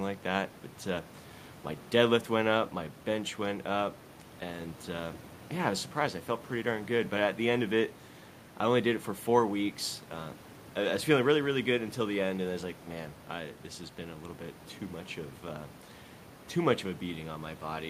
like that. But uh, my deadlift went up, my bench went up, and uh, yeah, I was surprised. I felt pretty darn good, but at the end of it, I only did it for four weeks. Uh, I was feeling really, really good until the end, and I was like, man, I, this has been a little bit too much of uh, too much of a beating on my body.